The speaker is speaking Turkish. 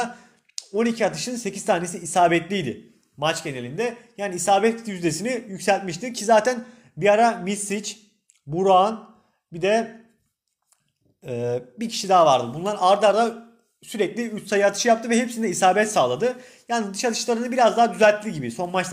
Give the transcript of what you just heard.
12 atışın 8 tanesi isabetliydi maç genelinde. Yani isabet yüzdesini yükseltmişti ki zaten bir ara Misic, Burak'ın bir de e, bir kişi daha vardı. Bunlar ardarda arda sürekli 3 sayı atışı yaptı ve hepsinde isabet sağladı. Yani dış atışlarını biraz daha düzeltti gibi. Son